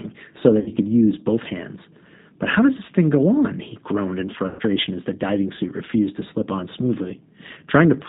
so that could use both hands. But how does this thing go on? He groaned in frustration as the diving suit refused to slip on smoothly. Trying to pull